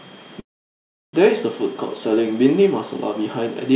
There IS A Food Court Selling Bhindi Masala behind